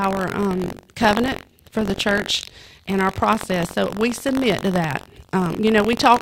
our um, covenant for the church and our process. So we submit to that. Um, you know, we talk